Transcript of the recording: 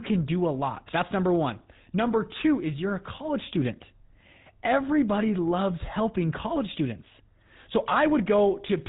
can do a lot. That's number one. Number two is you're a college student everybody loves helping college students. So I would go to